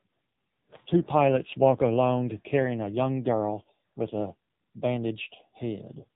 Two pilots walk along carrying a young girl with a bandaged head.